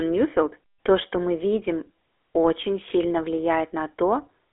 Ньюфилд, то, что мы видим, очень сильно влияет на то,